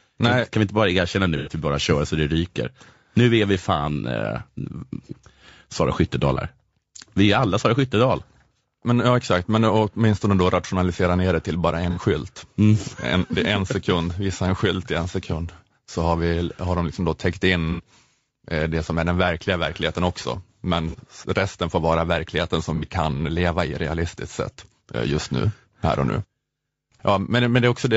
Nej. Kan vi inte bara erkänna nu att vi bara kör så det ryker? Nu är vi fan eh, Sara Skyttedal här. Vi är alla Sara Skyttedal. Men, ja exakt, men åtminstone då rationalisera ner det till bara en skylt. Mm. En, det är en sekund, visa en skylt i en sekund. Så har, vi, har de liksom då täckt in eh, det som är den verkliga verkligheten också men resten får vara verkligheten som kan leva i realistiskt sett eh, just nu, här och nu. Ja, men, men det är också det